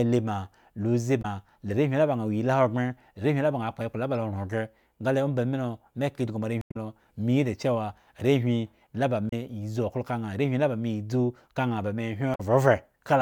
baŋ, la uzi baŋ, la arehwin laba ŋha wo iyhi ahogbren, la arehwin la ba ŋha kpo ekpla la oran oghre ngale omba milo me ka idhgu moarehwin hilo, me yi dachewa arehwin laba me ya zi oklo ka ŋha, ba me ya hyen ovhrevhre kala